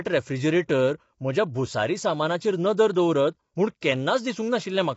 refrigerator म्हज्या भुसारी सामानाचेर नदर दवरत म्हूण केन्नाच दिसूंक नाशिल्लें